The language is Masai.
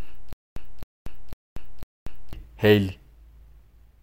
Hailey.